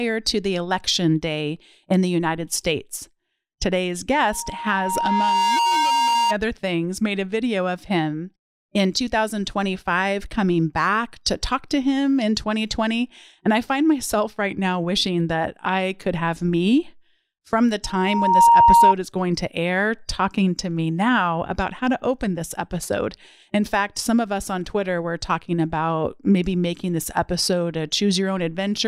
to the election day in the United States. Today's guest has, among many, many, many other things, made a video of him in 2025 coming back to talk to him in 2020. And I find myself right now wishing that I could have me from the time when this episode is going to air talking to me now about how to open this episode. In fact, some of us on Twitter were talking about maybe making this episode a choose your own adventure